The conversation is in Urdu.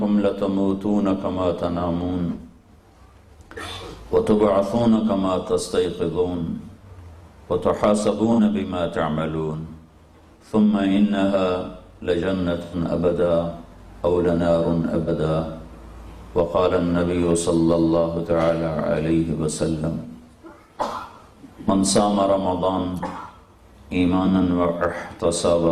لتموتون كما تنامون وتبعثون كما تستيقظون وتحاسبون بما تعملون ثم إنها لجنة أبدا أو لنار أبدا وقال النبي صلى الله تعالى عليه وسلم من سام رمضان ایمانا و احتصابا